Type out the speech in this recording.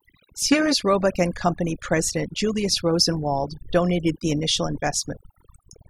Sears, Roebuck and Company president Julius Rosenwald donated the initial investment.